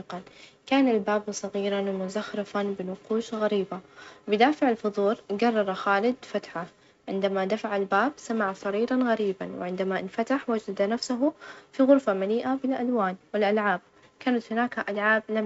كان الباب صغيرًا، ومزخرفًا بنقوش غريبة، بدافع الفظول قرر خالد فتحه، عندما دفع الباب سمع صريرًا غريبًا، وعندما إنفتح وجد في غرفة مليئة بالألوان، والألعاب، كانت هناك ألعاب لم